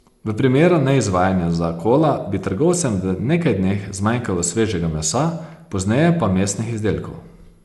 V primeru neizvajanja zakola bi trgovcem v nekaj dneh zmanjkalo svežega mesa, pozneje pa mesnih izdelkov.